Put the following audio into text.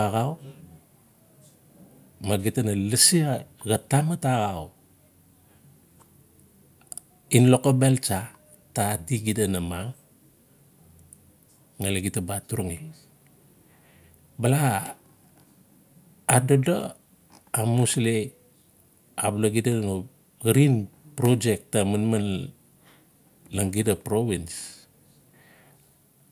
axau ma gita na lasi xa tamat axau en lokobel tsa, ta ati xida namang ngali xida ba atirangi. Bala adodo amusili abala no xarim projeck ta manman lan xida province.